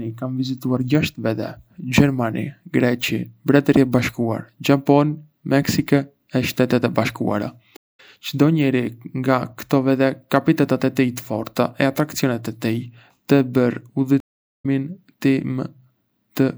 kam vizituar gjashtë vedhé: Gjermani, Greqi, Mbretëri e Bashkuar, Japon, Meksikë e Shtetet e Bashkuara. Çdo njëri nga ktò vedhé ka piketat e tij të forta e atraksionet e tij, të e bërë udhëtimin tim të